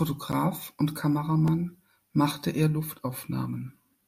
Fotograf und Kameramann machte er Luftaufnahmen.